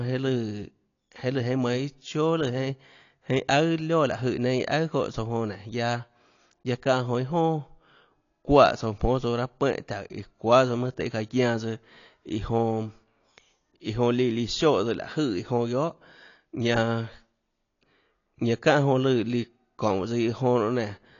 nonê jeinhâ lùã jeinhâ lùã jeinhâ iâ manã iâ chóà lùã jeinhâ jeinhâ aùà loà láhå jøè neinâ iã aùà çóhã tsouã jonã nénå guiaâ guiaâ çáhã jonã iâ jonà çuaè tsouã jmónâ tsouã raâ puéhã taùå iã çuáâ tsøã mønâ tøhê çaã guianã tsøã iã jonã iã jonã líã líã sioè tsøã láå jøè iã jonã guiohà ñanã ñanã çáhã jonã líã liã çoúnå tsøã iã jonã nonê nénå